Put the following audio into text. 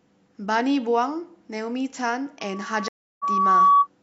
Bani Buang Naomi Tan and Hajjah Fatimah